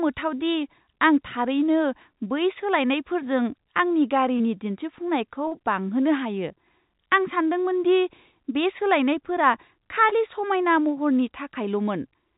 गोमोथाव दि आं थारैनो बै सोलायनायफोरजों आंनि गारिनि दिन्थिफुंनायखौ बांहोनो हायो। आं सानदोंमोन दि बे सोलायनायफोरा खालि समायना महरनि थाखायल'मोन,